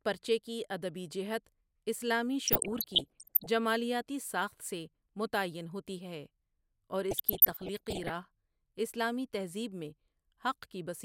پرچے کی ادبی جہت اسلامی شعور کی جمالیاتی ساخت سے متعین ہوتی ہے اوراس کی تخلیقی راہ اسلامی تہذیب میں حق کی